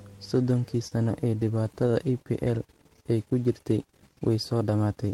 30-kii sano ee dhibaatada EPL ay ku jirtay way soo dhamaatay